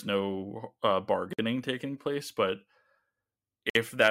no uh, bargaining taking place but if that